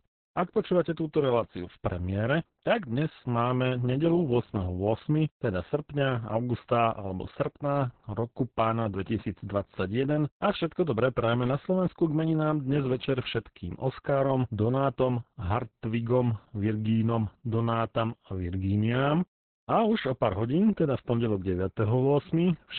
Ak počúvate túto reláciu v premiére, tak dnes máme nedelu 8.8., teda srpňa, augusta alebo srpna roku pána 2021 a všetko dobré prajeme na Slovensku k meninám dnes večer všetkým Oskárom, Donátom, hartvigom, Virgínom, Donátam a Virgíniám a už o pár hodín, teda v pondelok 9.8.,